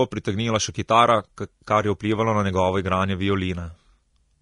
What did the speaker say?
pritegnila še kitara, kar je vplivalo na njegovo igranje violine.